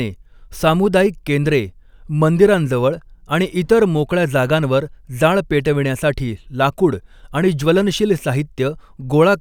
सामुदायिक केंद्रे, मंदिरांजवळ आणि इतर मोकळ्या जागांवर जाळ पेटविण्यासाठी लाकूड आणि ज्वलनशील साहित्य गोळा